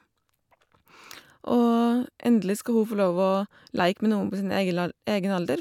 Og endelig skal hun få lov å leike med noen på sin egel al egen alder.